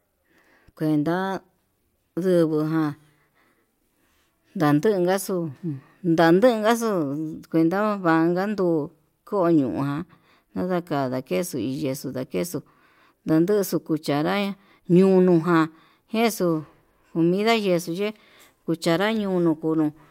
kuenta ndibujan ndandunkaxu, ndadunkaxu kuenta vanka tuu koñoján nadakexo hí yexuu ndakexu ndaduxu kuchanra yunduján jexuu comida yexuu ye'é kuchanra ñunu kunu